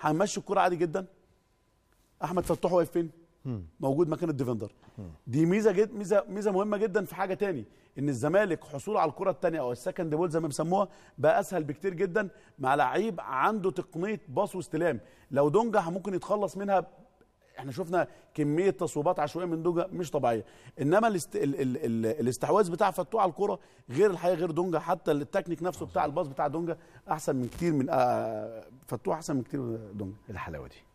هنمشي الكوره عادي جدا احمد فتوح واقف فين موجود مكان الديفندر دي ميزه جد ميزه ميزه مهمه جدا في حاجه تاني ان الزمالك حصوله على الكره الثانيه او السكند بول زي ما بيسموها بقى اسهل بكتير جدا مع لعيب عنده تقنيه باص واستلام لو دونجا ممكن يتخلص منها احنا شفنا كميه تصويبات عشوائيه من دونجا مش طبيعيه انما الاست... ال... ال... ال... الاستحواذ بتاع فتوح على الكره غير الحقيقه غير دونجا حتى التكنيك نفسه بتاع الباص بتاع دونجا احسن من كتير من آه، آه، فتوع فتوح احسن من كتير دونجا الحلاوه دي